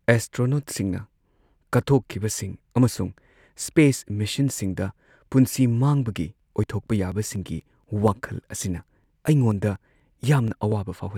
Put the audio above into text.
ꯑꯦꯁꯇ꯭ꯔꯣꯅꯣꯠꯁꯤꯡꯅ ꯀꯠꯊꯣꯛꯈꯤꯕꯁꯤꯡ ꯑꯃꯁꯨꯡ ꯁ꯭ꯄꯦꯁ ꯃꯤꯁꯟꯁꯤꯡꯗ ꯄꯨꯟꯁꯤ ꯃꯥꯡꯕꯒꯤ ꯑꯣꯏꯊꯣꯛꯄ ꯌꯥꯕꯁꯤꯡꯒꯤ ꯋꯥꯈꯜ ꯑꯁꯤꯅ ꯑꯩꯉꯣꯟꯗ ꯌꯥꯝꯅ ꯑꯋꯥꯕ ꯐꯥꯎꯍꯜꯂꯤ꯫